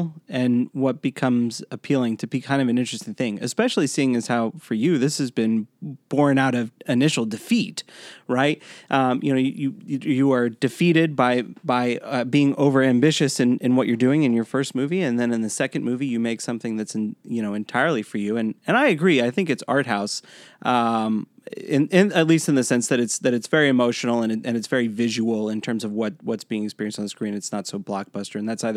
and what becomes appealing to be kind of an interesting thing, especially seeing as how for you this has been born out of initial defeat, right? Um, you know, you, you, you are defeated by by uh, being over ambitious in, in what you're doing in your first movie, and then in the second movie you make something that's in, you know entirely for you. And and I agree, I think it's art house, um, in, in, at least in the sense that it's that it's very emotional and and it's very visual in terms of what what's being experienced on the screen. It's not so blockbuster, and that's either